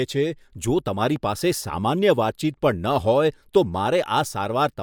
છે, જો તમારી પાસે સામાન્ય વાતચીત પણ ન હોય તો, મારે આ સારવાર